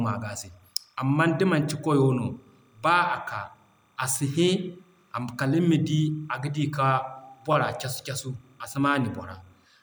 maa gaa se. Amman da manci kwayo no, baa a ka, a si hẽ, kaliŋ ma di aga di ka boora casu casu a si maanu bora.